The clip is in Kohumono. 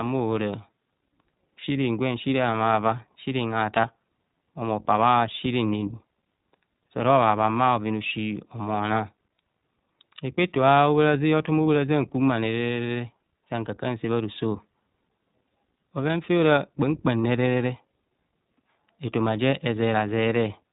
bhaohora siren gwen siren ava siren ata mmo pabha siren renu soro bhabham bha bhoven a'su o humo ama hekpaeto a hobhoraze hotom a hobhoraze akururere sankoka nse bha roso bhoven fe ora kpam kpam nerere etoma je ezerazere